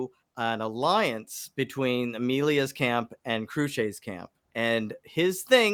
an alliance between Emilia's camp and Crusch's camp. And his thing,